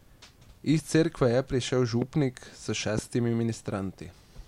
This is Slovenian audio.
Iz cerkve je prišel župnik s šestimi ministranti.